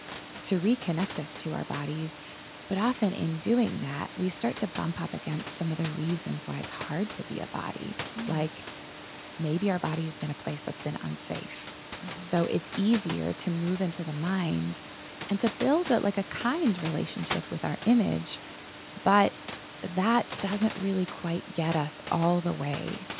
to reconnect us to our bodies. But often in doing that, we start to bump up against some of the reasons why it's hard to be a body. Mm. Like maybe our body has been a place that's been unsafe. Mm-hmm. So it's easier to move into the mind and to build a, like a kind relationship with our image. But that doesn't really quite get us all the way